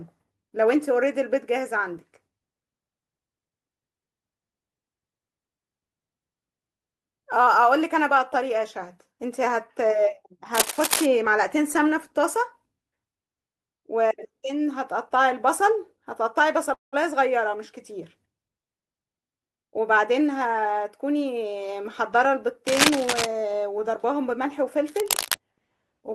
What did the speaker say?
لو انت اوريدي البيض جاهز عندك اه اقول لك انا بقى الطريقه يا شهد انت هت هتحطي معلقتين سمنه في الطاسه وبعدين هتقطعي البصل هتقطعي بصلايه صغيره مش كتير وبعدين هتكوني محضره البيضتين و... وضرباهم بملح وفلفل